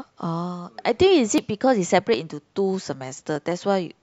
oh I think is it because is separate into two semester that's why